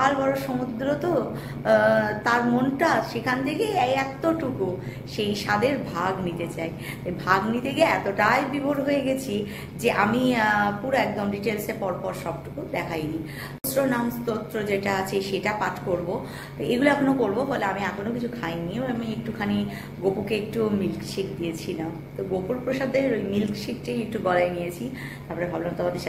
বড় সমুদ্র তো তার মনটা সেখান থেকে এতটুকু সেই স্বাদের ভাগ নিতে চাই ভাগ নিতে গিয়ে এতটাই বিভোর হয়ে গেছি যে আমি পুরো একদম ডিটেলসে পরপর সব দেখাই দেখাইনি নাম স্তোত্র যেটা আছে সেটা পাঠ করব তো এগুলো এখনও করবো ফলে আমি এখনও কিছু খাইনি আমি একটুখানি গোপুকে একটু মিল্কশেক দিয়েছিলাম তো গোপুর প্রসাদের ওই মিল্কশেকটাই একটু গলায় নিয়েছি তারপরে ভাবলাম তোমাদের